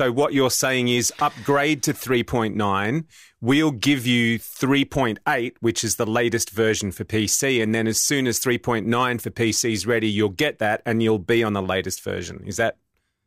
what you're saying is upgrade to 3.9. We'll give you 3.8, which is the latest version for PC, and then as soon as 3.9 for PC is ready, you'll get that and you'll be on the latest version. Is that